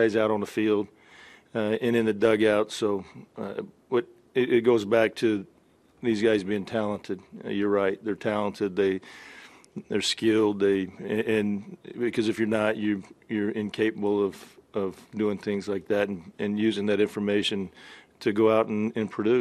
guys out on the field uh, and in the dugout. So uh, what it, it, goes back to these guys being talented. Uh, you're right; they're talented. They they're skilled. They and, and, because if you're not, you you're incapable of of doing things like that and, and using that information to go out and, and produce.